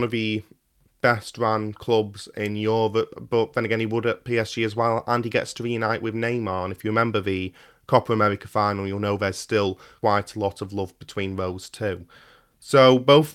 of the best run clubs in Europe, but then again, he would at PSG as well, and he gets to reunite with Neymar. And if you remember the Copa America final, you'll know there's still quite a lot of love between those two. So both of